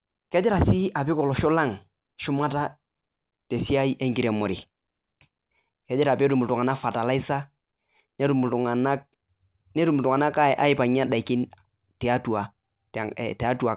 kegira sii apik olosho lang shumata te siai enkiremore kegira pee etum iltung'ana fertilizer netum iltung'ana aipangie edaiki tiatua country Ang